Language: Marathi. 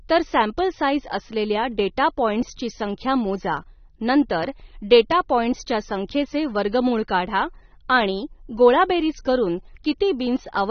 तर सॅम्पल साईझ असलेल्या डेटा पॉइंट्सची संख्या मोजा नंतर डेटा पॉइंट्सच्या संख्येचे वर्गमुळ काढा आणि गोळाबेरीज करुन किती बिन्स